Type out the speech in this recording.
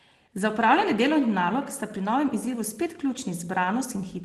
Za opravljanje delovnih nalog sta pri novem izzivu spet ključni zbranost in